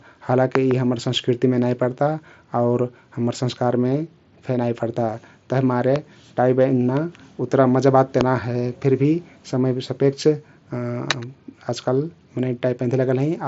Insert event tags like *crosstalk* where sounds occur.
। हालाकी यी हम्मर सँसकृतीमे नाई पर्ता आउर हम्मर सँस्कारमे फे नाई पर्ता तभिमारे टाई पैंधना उतरा मजा बात ते ना हे फरभी समय सापेक्ष *hesitation* आजकाल मनै टाई पैंधे लागल हँइ